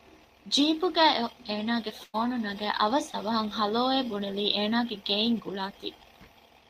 ޖީބުގައި އޮތް އޭނާގެ ފޯނު ނަގައި އަވަސް އަވަހަށް ހަލޯއޭ ބުނެލީ އޭނާގެ ގެއިން ގުޅާތީ